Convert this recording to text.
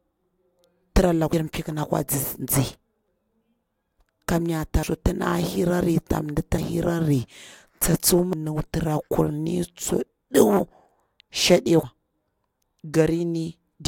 luktu tara piknakwa nzi, kamyar tan sutu inda hirani tu hira ni tsaɗuɗau ma nuta la kurni, sha ɗi wa garini